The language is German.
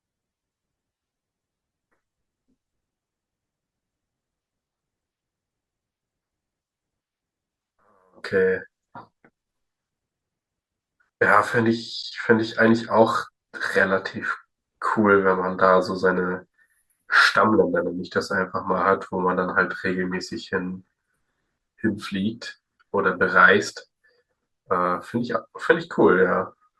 Okay. Ja, finde ich, finde ich eigentlich auch relativ cool, wenn man da so seine Stammländer, wenn ich das einfach mal hat, wo man dann halt regelmäßig hin, hinfliegt oder bereist. Äh, finde ich, finde ich cool, ja.